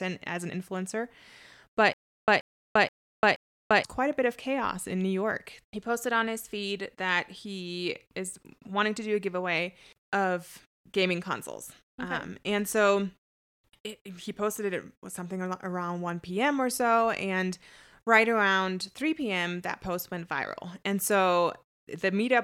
as an influencer. But quite a bit of chaos in New York. He posted on his feed that he is wanting to do a giveaway of gaming consoles. Okay. Um, and so it, he posted it was something around 1 p.m. or so, and right around 3 p.m. that post went viral. And so the meetup